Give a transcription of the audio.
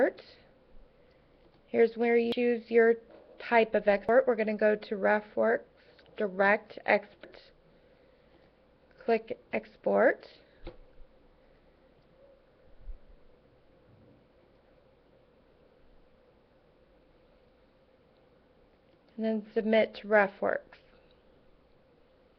Here's where you choose your type of export. We're going to go to RefWorks direct export. Click export. And then submit to RefWorks.